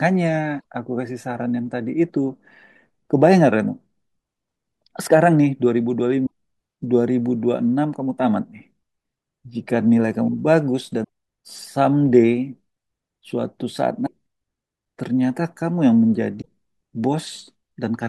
Makanya aku kasih saran yang tadi itu. Kebayang nggak Reno? Sekarang nih dua ribu dua puluh lima, dua ribu ribu lima, 2025, enam kamu tamat nih. Jika nilai kamu bagus dan someday, suatu saat ternyata kamu yang menjadi bos dan